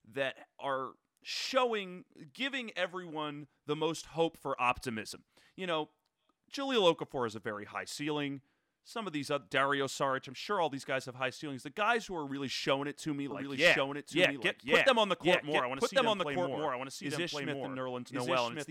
that are showing, giving everyone the most hope for optimism. You know, Jahlil Okafor is a very high ceiling. Some of these other, Dario Saric, I'm sure all these guys have high ceilings. The guys who are really showing it to me, like, yeah, yeah, get put them on the court more. I want to see them play more. Is Ish Smith and Nerlens Noel, and it's